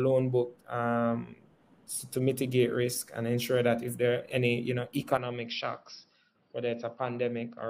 loan book um, to mitigate risk and ensure that if there are any, you know, economic shocks, whether it's a pandemic or